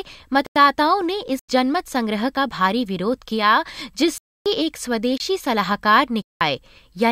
मतदाताओं ने इस जनमत संग्रह का भारी विरोध किया जिसमें कि एक स्वदेशी सलाहकार निकाय